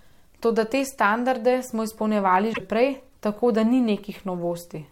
Toda te standarde smo izpolnjevali prej, tako da ni nekih novosti.